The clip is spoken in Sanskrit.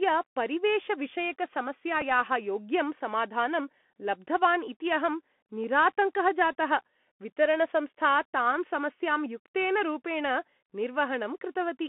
परिवेषविषयकसमस्यायाः योग्यं समाधानं लब्धवान् इति अहं निरातङ्कः जातः, वितरणसंस्था तां समस्यां युक्तेन रूपेण निर्वहणं कृतवती।